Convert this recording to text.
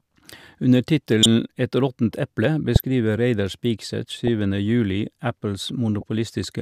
Under tittelen "Et råttent eple" beskriver Reidar Spigseth 7. juli Apples monopolistiske